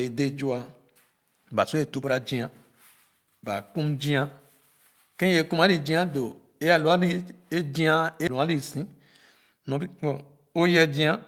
bee dé zua ba suwee tubara zia ba kum zia kèn è bee kum alii zia doo é alu alii zia é doo alii so oye zia